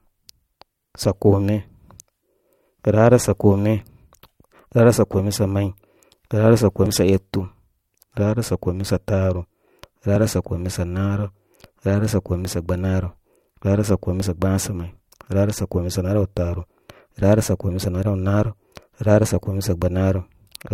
sa kome. Rarək sa kome, rarək sa kome sa may, rarək sa kome sa etu, rarək sa kome sa taaru, rarək sa kome sa naarək rarək sa kome sa gbanrə, rarək sa kome sa gba samay, rarək sa kome sa naraw taaru, rarək sa kome sa naraw naarək rarək sa kome sa gbanaarə.